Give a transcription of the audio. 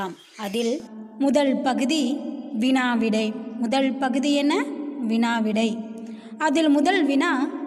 அதில் முதல் பகுதி வினாவிடை முதல் பகுதி என்ன வினாவிடை அதில் முதல் வினா